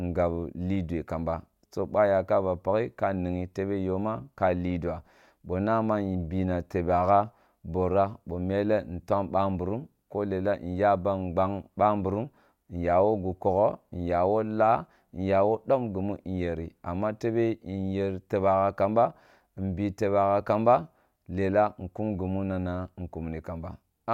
ngab li due kamba so bo a yaka ba pakhe ka nighi tebe yo ma ka li dua bo na ma nbi na tebe gha bora bo mele bo mele ntuam ba mburum ko ida nya ba ngbanh ba mburum nya wo gi kogho nya wo laa nya wo dom gimu nyeri amma tebe nyer tebegha kamba nbi tebegha kamba lela nkum gimu nana nyeri kamba